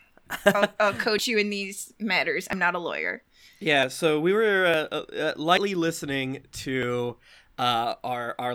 I'll, I'll, coach you in these matters. I'm not a lawyer. Yeah, so we were uh, uh, uh lightly listening to uh, our our